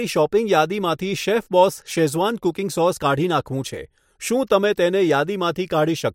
shopping યાદીમાંથી શૅફબાૅસ Schezwan cooking sauce કાઢી નાખવું છે શું તમે તેને યાદીમાંથી કાઢી